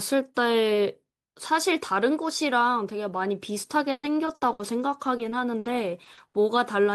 갔을 때 사실 다른 곳이랑 되게 많이 비슷하게 생겼다고 생각하긴 하는데 뭐가